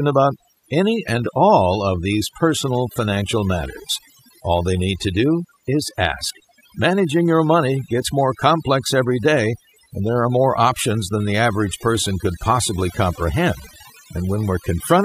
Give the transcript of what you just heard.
about any and all of these personal financial matters. All they need to do is ask. Managing your money gets more complex every day, and there are more options than the average person could possibly comprehend. And when we're confronted